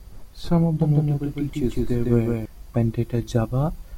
Some of the notable teachers there were Pendeta Za'Ba